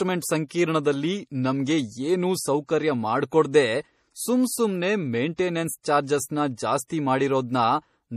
ಸಂಕೀರ್ಣದಲ್ಲಿ ನಮ್ಗೆ ಏನೂ ಸೌಕರ್ಯ ಮಾಡ್ಕೊಡ್ದೇ ಸುಮ್ಸುಮ್ನೇ ಮೇಂಟೆನೆನ್ಸ್ ಚಾರ್ಜಸ್ನ ಜಾಸ್ತಿ ಮಾಡಿರೋದ್ನ